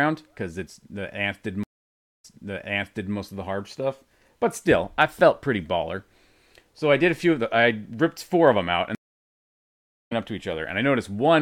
ground because it's the ants did most of the hard stuff. But still, I felt pretty baller. So I did a few of the. I ripped four of them out, and up to each other. And I noticed one